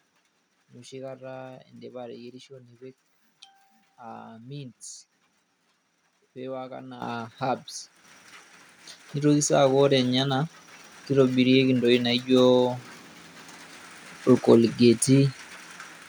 enoshi kata idipa ateyierisho nipik ah mins ,pi work enaa apps. Nitoki si aku ore nye ena, kitobirieki ntokiting' naijo ilkolgeti,